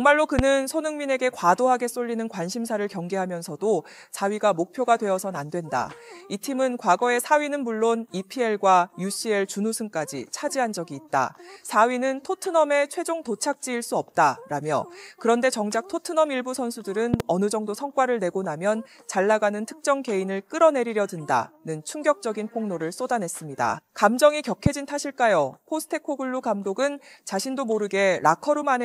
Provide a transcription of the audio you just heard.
정말로 그는 손흥민에게 과도하게 쏠리는 관심사를 선들을 경계하면서도 4위가 목표가 되어선 안 된다. 이 팀은 과거의 4위는 물론 EPL과 UCL 준우승까지 차지한 적이 있다. 4위는 토트넘의 최종 도착지일 수 없다. 라며 그런데 정작 토트넘 일부 선수들은 어느 정도 성과를 내고 나면 잘 나가는 특정 개인을 끌어내리려 든다는 충격적인 폭로를 쏟아냈습니다. 감정이 격해진 탓일까요? 포스테코글루 감독은 자신도 모르게 라커룸 안에서